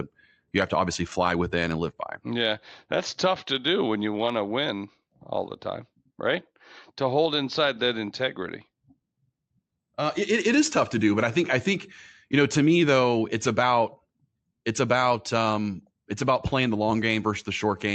you have to obviously fly within and live by. Yeah, that's tough to do when you want to win all the time, right? To hold inside that integrity. Uh, it, it is tough to do, but I think I think you know to me though it's about it's about um, it's about playing the long game versus the short